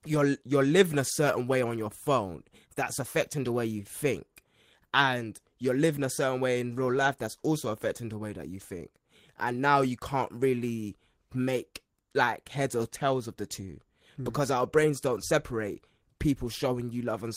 you're you're living a certain way on your phone, that's affecting the way you think and you're living a certain way in real life that's also affecting the way that you think and now you can't really make like heads or tails of the two mm. because our brains don't separate people showing you love on